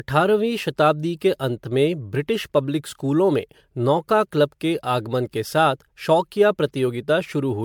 अठारहवीं शताब्दी के अंत में ब्रिटिश पब्लिक स्कूलों में 'नौका क्लब' के आगमन के साथ शौकिया प्रतियोगिता शुरू